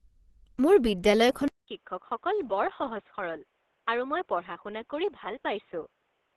মোৰ বিদ্যালয়খনৰ শিক্ষকসকল বৰ সহজ সৰল আৰু মই পঢ়া শুনা কৰি ভাল পাইছোঁ।